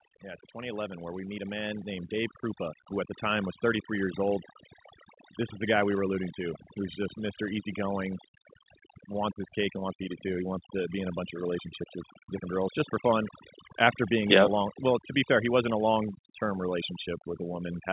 Yeah, to 2011, where we meet a man named Dave Kroupa, who at the time was 33 years old. This is the guy we were alluding to, who's just Mr. Easygoing, wants his cake and wants to eat it too. He wants to be in a bunch of relationships with different girls just for fun after being yep. a long well to be fair he was in a long term relationship with a woman